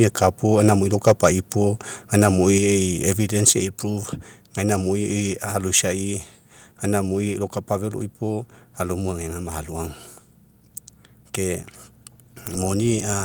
eka puo, gaina amui lakapai puo, gaina amui, ei ei gainai amui aloisai, egaina amui lokapaveloi puo, alomu agegama aloagu. Ke moni